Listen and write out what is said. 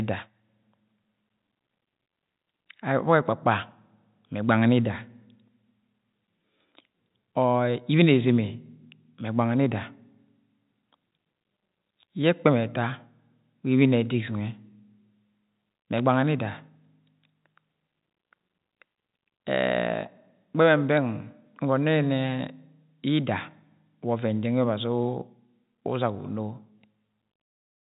adida ọbọk ẹkpakpa mẹ egbanga ni ida ibin ezezeme mẹ ẹgbanga ni ida, ye ẹkpẹm ẹta wa ibin ẹ disk nwẹ mẹ ẹgbangani ida ẹgbẹ beng–beng ngọnọ ni nnẹ yẹnẹ ida wa ọvẹn jẹng ye ọbazi uzaga umo